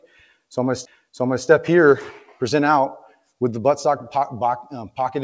So I'm gonna step here, present out with the buttstock po po um, pocketed